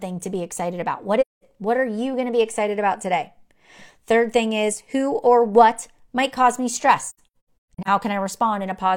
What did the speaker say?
to be excited about. What it? What are you going to be excited about today? Third thing is, who or what might cause me stress? And how can I respond in a positive